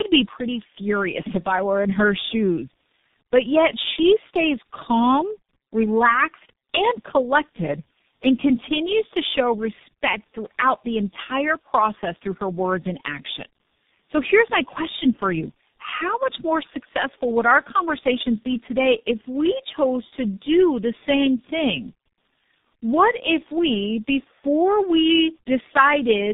be pretty furious if I were in her shoes. But yet she stays calm, relaxed, and collected and continues to show respect throughout the entire process through her words and action. So here's my question for you how much more successful would our conversations be today if we chose to do the same thing? What if we, before we decided